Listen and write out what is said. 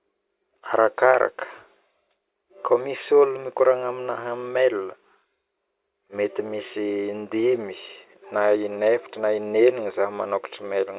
arakaraka kô misy ologno mikoragna aminahy amin'ny mail mety misy indimy na inenigny zaho manokatra mail